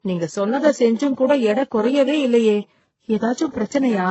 நீங்க சொன்னத செஞ்சும் கூட எடை குறையவே இல்லையே, ஏதாச்சும் பிரச்சனையா?